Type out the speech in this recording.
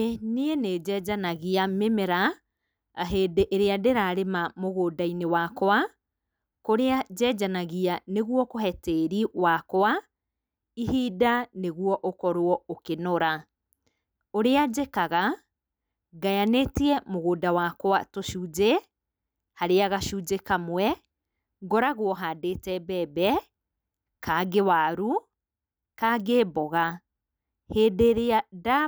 niĩ nĩjejanagia mĩmera hĩndĩ ĩrĩa ndĩrarĩma mũgũndainĩ wakwa kũrĩa njenjanagia nĩguo kũhe tĩri wakwa hinda nĩguo ũkorwo ũkĩnora, ũrĩa njĩkaga ngayanĩtie mũgũnda wakwa tũcunjĩ harĩa gacunjĩ kamwe ngoragwa handĩte mbembe, kangĩ waru, kangĩ mboga, hĩndĩ ĩrĩa